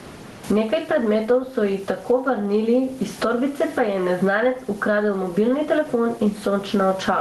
Nekaj predmetov so ji tako vrnili, iz torbice pa je neznanec ukradel mobilni telefon in sončna očala.